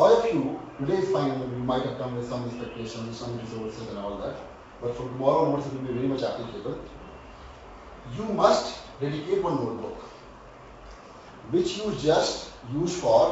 all of you, today is fine, you might have come with some expectations, some resources and all that. But for tomorrow onwards, it will be very much applicable. You must dedicate one notebook, which you just use for